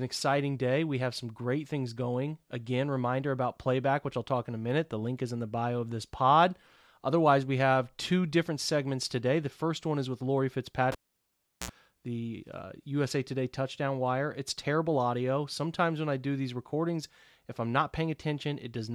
exciting day. We have some great things going. Again, reminder about playback, which I'll talk in a minute. The link is in the bio of this pod. Otherwise, we have two different segments today. The first one is with Laurie Fitzpatrick the uh, USA Today Touchdown Wire. It's terrible audio. Sometimes when I do these recordings, if I'm not paying attention, it does